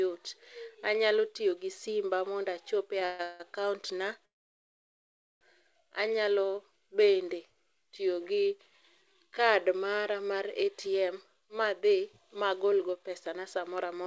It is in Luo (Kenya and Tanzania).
mayot, anyalo tiyo gi simba mondo achope e akaunt na anyalo bende tiyo gi kad mara mar ATM madhi magol go pesana saa amoro amora